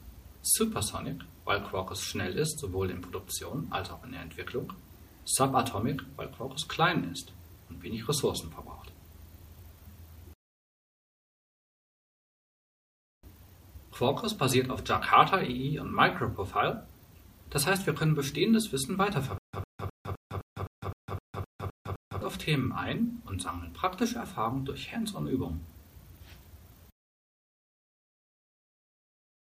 Supersonic, weil Quarkus schnell ist, sowohl in Produktion als auch in der Entwicklung. Subatomic, weil Quarkus klein ist und wenig Ressourcen verbraucht. Quarkus basiert auf Jakarta EE und Microprofile. Das heißt, wir können bestehendes Wissen weiterverwenden. auf Themen ein und sammeln praktische Erfahrungen durch Hands-on-Übungen.